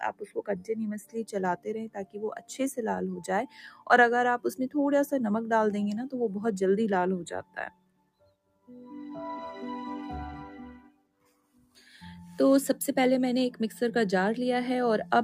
आप उसको कंटिन्यूसली चलाते रहें ताकि वो अच्छे से लाल हो जाए और अगर आप उसमें थोड़ा सा नमक डाल देंगे ना तो वो बहुत जल्दी लाल हो जाता है तो सबसे पहले मैंने एक मिक्सर का जार लिया है और अब